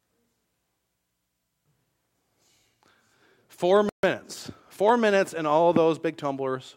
Four minutes. Four minutes, and all those big tumblers